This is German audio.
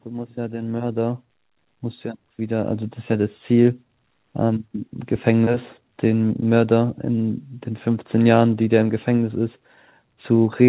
Du musst ja den Mörder musst du ja wieder, also das ist ja das Ziel am Gefängnis, den Mörder in den 15 Jahren, die der im Gefängnis ist, zu